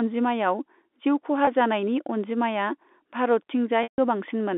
अनजिमायाव, जिउखहाजानायनि अनजिमाया भारतथिंजाय गोबांसिनमोन।